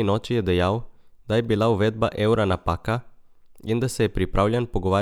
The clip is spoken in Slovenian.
noči je dejal, da je bila uvedba evra napaka in da se je pripravljen